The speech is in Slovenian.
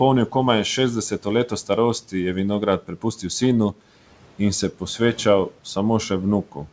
dopolnil komaj šestdeseto leto starosti, je vinograd prepustil sinu in se posvečal samo še vnuku.